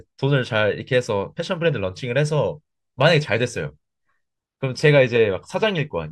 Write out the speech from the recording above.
돈을 잘 이렇게 해서 패션 브랜드 런칭을 해서 만약에 잘 됐어요. 그럼 제가 이제 막 사장일 거